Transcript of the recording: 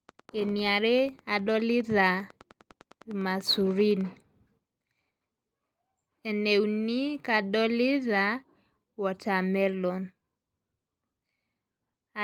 eniare adolta irmaisurin eneuni kadolta watermelon